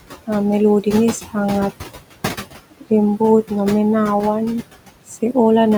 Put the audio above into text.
Melody nia sangat lembut no menawan seolah